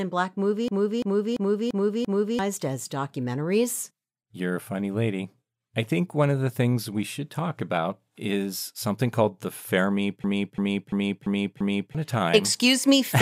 in Black movies as documentaries. You're a funny lady. I think one of the things we should talk about is something called the Fermi a time. Excuse me,